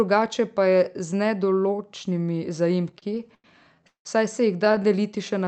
drugače pa je z nedoločnimi zaimki, saj se jih da deliti še